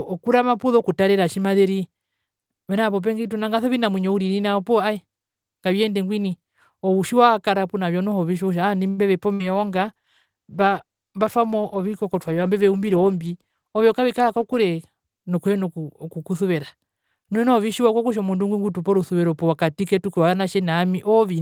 kurama puzo okutarera tjimazeri mena rokutja popengi nao tunadarasi ovinamwinyo uriri ae ngaviyende ngwi ove tjiwakara punazo noho otja aa nai mbezepe omeva oonga mba mbatwamo ovikokotwa vyao mbeveumbire oombi oyo kavikarara kokure nokuhena oku okukusuvera nu noho vitjiwa kokutja omundu ngwi ngutupa orusuvero pokati ketu novanatje naami oovine